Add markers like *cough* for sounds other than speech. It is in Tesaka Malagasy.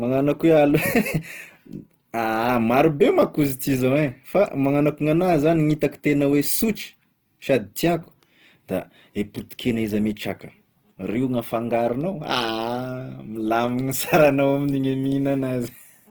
Magnano akoa, *laughs* aha marobe manko izy ty zao e, fa magnano akoa gnan'ahy gn'itako tena hoe sotry sady tiàko da e potikena izy ame traka, r'io gn'afangaronao, ah! Milamigny sara anao amin'igny *laughs* e mihina an'azy. *laughs*